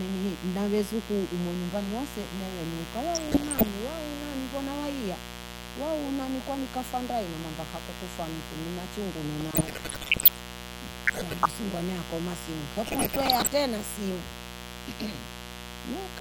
ninihii na vezukuu humo nyumbani wase nebenu kawa u nani wa unani mbona Waiya, wa unani kwani kafa ndayina namwamba hakukufa mtu ni machungu ni machungu nenayo, muda mgosingwa ne Akoma simu kekuntea tena simu,